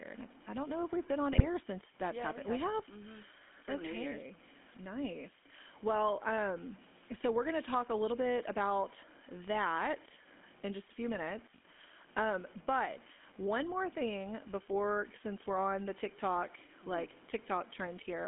And I, I don't know if we've been on air since that's yeah, happened. We have, we have? Mm-hmm. for okay. New Year's. Nice. Well, um, so we're going to talk a little bit about that in just a few minutes. Um, but one more thing before, since we're on the TikTok, mm-hmm. like TikTok trend here,